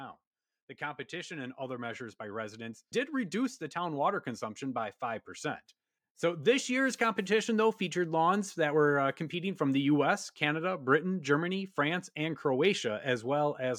town. The competition and other measures by residents did reduce the town water consumption by 5%. So, this year's competition, though, featured lawns that were uh, competing from the US, Canada, Britain, Germany, France, and Croatia, as well as